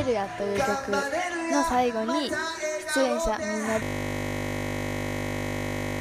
るや」という曲の最後に出演者みんなで